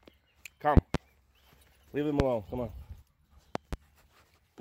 Come. Leave him alone. Come on.